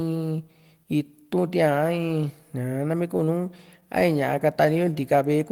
in itu´n tíaa a in ña nami kunu a in ñaa katani yo ntika ve´e